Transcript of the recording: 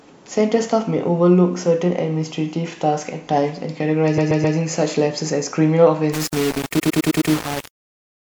centre staff may overlook certain administrative tasks at times and categorising such lapses as criminal offences may be too harsh